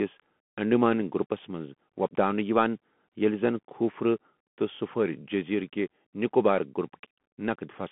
Andaman groups منٛز وۄپداونہٕ یِوان، ییٚلہِ زَن کھوٗپرٕ تہٕ سٗپھٲرِ جٔزیرٕ کِہ نِکوبار گروپٕکہِ نقد فصل